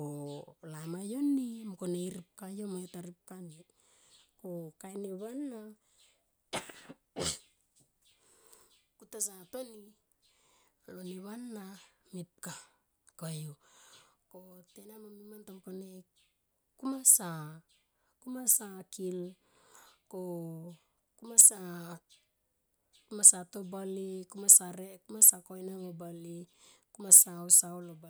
ko lamhua ni mungkone i ripkayo mo yo ta ripkani ko kain neva ana. kata sa toni alo neva na mepka koyu ko tenan mo niman mungkone kuma sa kil ko kumasa, kumasa to bale kumasa re kumasa koinango bale kumasa ho sa ho lo